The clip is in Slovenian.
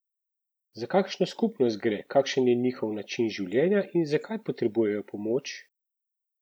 Za kakšno skupnost gre, kakšen je njihov način življenja in zakaj potrebujejo pomoč?